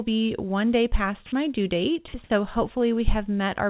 be one day past my due date, so hopefully we have met our